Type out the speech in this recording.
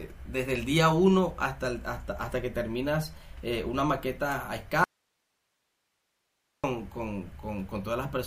desde el día uno hasta, el- hasta, hasta que terminas eh, una maqueta a escala con, con, con, con todas las